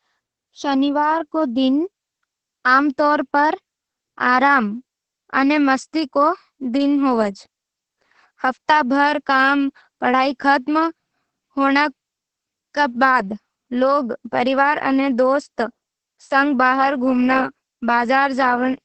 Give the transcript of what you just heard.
शनिवार रो दिन आमतौर पर आराम अने मस्ती रो दिन होवज। हफ्ता भर रा काम-पढ़ाई खतम होण पाछै, लोग परिवार अने दोस्तों संग बाहर घुमण, बाजार जावण,